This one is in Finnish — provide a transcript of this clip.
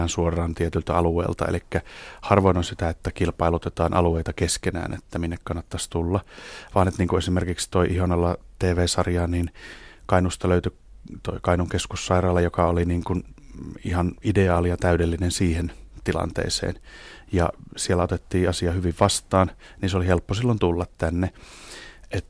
suoraan tietyltä alueelta, eli harvoin on sitä, että kilpailutetaan alueita keskenään, että minne kannattaisi tulla, vaan että niin kuin esimerkiksi toi Ihonalla TV-sarja, niin Kainusta löytyi toi Kainun keskussairaala, joka oli niin kuin ihan ideaali ja täydellinen siihen tilanteeseen. Ja siellä otettiin asia hyvin vastaan, niin se oli helppo silloin tulla tänne et